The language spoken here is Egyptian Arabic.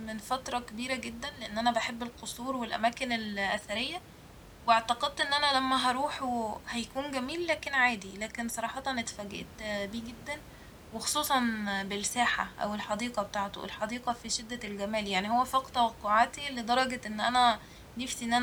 فترة كبيرة جدا لإن أنا بحب القصور والأماكن ال- أثرية واعتقدت إن أنا لما هروحه هيكون جميل لكن عادي ، لكن صراحة اتفاجئت بيه جدا وخصوصا بالساحة أو الحديقة بتاعته ، الحديقة في شدة الجمال يعني هو فاق توقعاتي لدرجة إن أنا نفسي إن أنا